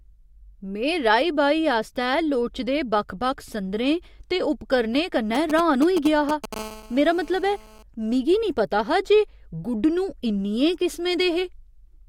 में राही बाही आस्तै लोड़चदे बक्ख बक्ख संदरें ते उपकरणें कन्नै र्‌हान होई गेआ हा। मेरा मतलब ऐ, मिगी निं पता हा जे गुडनूं इन्नियें किसमें दे हे ?